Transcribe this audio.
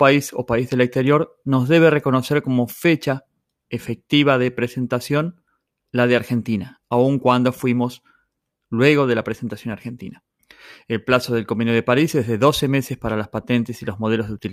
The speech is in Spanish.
país o país del exterior nos debe reconocer como fecha efectiva de presentación la de Argentina, aun cuando fuimos luego de la presentación argentina. El plazo del Convenio de París es de 12 meses para las patentes y los modelos de